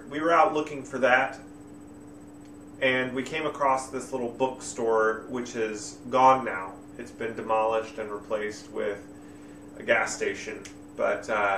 we were out looking for that, and we came across this little bookstore which is gone now. It's been demolished and replaced with a gas station. But uh,